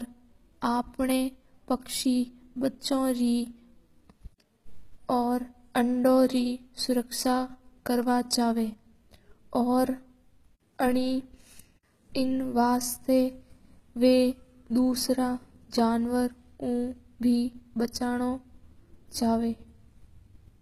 आप रा बच्चा रा रक्षा कर ने चावा और वा दूसरा जनवर रे बे रक्षा कर ने चावा हा।